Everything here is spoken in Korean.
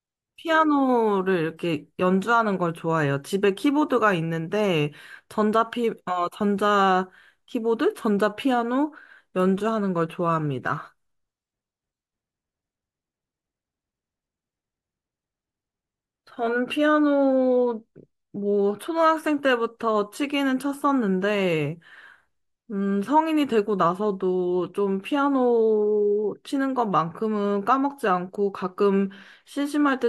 피아노를 이렇게 연주하는 걸 좋아해요. 집에 키보드가 있는데, 전자 피, 어, 전자 키보드? 전자 피아노? 연주하는 걸 좋아합니다. 전 피아노 뭐 초등학생 때부터 치기는 쳤었는데 음 성인이 되고 나서도 좀 피아노 치는 것만큼은 까먹지 않고 가끔 심심할 때